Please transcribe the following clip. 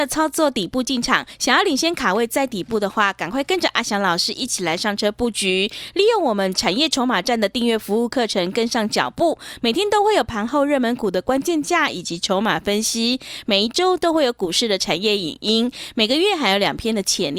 的操作，底部进场。想要领先卡位在底部的话，赶快跟着阿翔老师一起来上车布局。利用我们产业筹码站的订阅服务课程，跟上脚步。每天都会有盘后热门股的关键价以及筹码分析，每一周都会有股市的产业影音，每个月还有两篇的潜